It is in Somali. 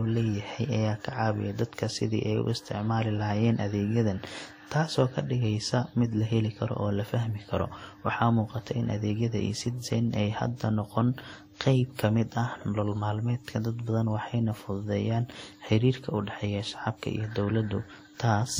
leeyahay ayaa ka caawiya dadka sidii ay u isticmaali lahaayeen adeegyadan, taasoo ka dhigaysa mid la heli karo oo la fahmi karo. Waxaa muuqata in adeegyada e-Citizen ay hadda noqdeen qayb ka mid ah nolol maalmeedka dad badan, waxayna fududeeyeen xiriirka u dhexeeya shacabka iyo dowladdu. Taas